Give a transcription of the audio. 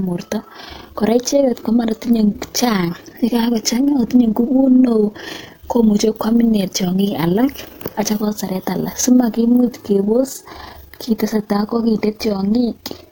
borto kora icheget ko mara Chang ago tinye nguvut neo komuche koam inei tiongik alak Che koseret alak si maimuch kebos kiito tesetai ko kinde tiongik